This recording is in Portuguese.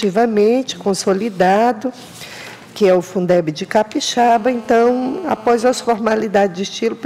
tempestivamente, consolidado, que é o Fundeb de Capixaba, então, após as formalidades de estilo,